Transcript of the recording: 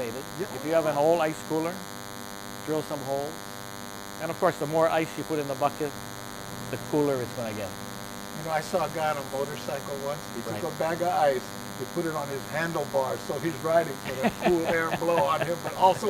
Yeah, oh if you yeah. have an old ice cooler, drill some holes, and of course, the more ice you put in the bucket, the cooler it's going to get. You know, I saw a guy on a motorcycle once. He took a bag of ice, he put it on his handlebar, so he's riding, for the cool air blow on him, but also